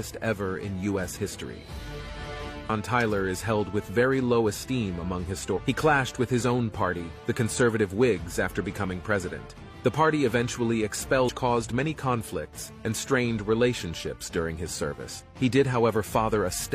ever in U.S. history. John Tyler is held with very low esteem among historians. He clashed with his own party, the conservative Whigs, after becoming president. The party eventually expelled which caused many conflicts and strained relationships during his service. He did, however, father a